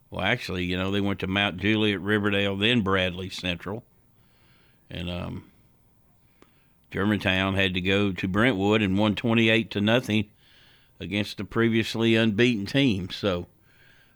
Well, actually, you know, they went to Mount Juliet, Riverdale, then Bradley Central. And um, Germantown had to go to Brentwood and won 28 to nothing against the previously unbeaten team. So